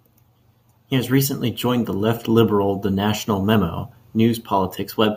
He has recently joined the left-liberal The National Memo news-politics